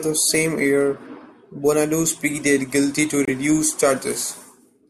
the same year, Bonaduce pleaded guilty to reduced charges.